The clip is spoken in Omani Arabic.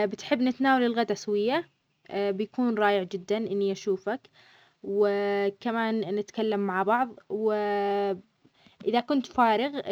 بتحب نتناول الغدا سوية؟ بيكون رائع جدا إني أشوفك و كمان نتكلم مع بعض.، و إذا كنت فارغ